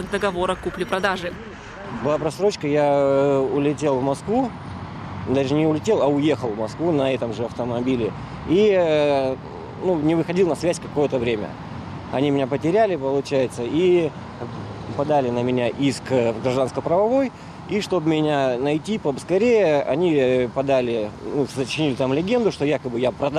договора купли-продажи. Была просрочка, я э, улетел в Москву, даже не улетел, а уехал в Москву на этом же автомобиле. И э, ну, не выходил на связь какое-то время. Они меня потеряли, получается, и подали на меня иск в э, гражданско-правовой. И чтобы меня найти поскорее, они э, подали, ну, сочинили там легенду, что якобы я продал